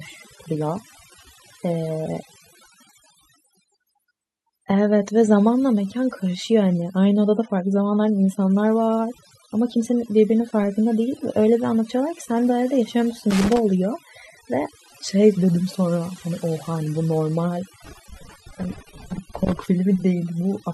oluşturuyor. Ee, evet ve zamanla mekan karışıyor hani. Aynı odada farklı zamanların insanlar var. Ama kimsenin birbirinin farkında değil. Ve öyle bir anlatıyorlar ki sen de o evde yaşıyormuşsun gibi oluyor. Ve şey dedim sonra hani oha hani bu normal e, bir korku filmi değil. Bu